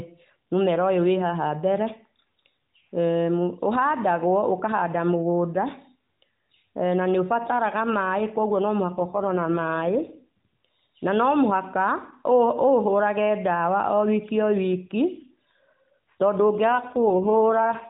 mũmera ũyũ wĩ haha mbere[eeh] ũhandagwo ũkahandwo mũgũnda na nĩ ũbataraga maĩ kũoguo nĩ nginya ũkorwo na maĩna no mũhaka ũũhũrahe dawa wiki o wiki tondũ ũngĩaga kũũhũra